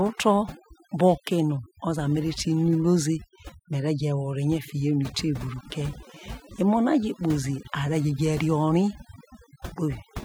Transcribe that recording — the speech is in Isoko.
fihoto bo okeno oza me ti no ruo ze mu re je who re rie fi ho oto elu itebu ke emo na je kpozi a re ji je ro̱ ri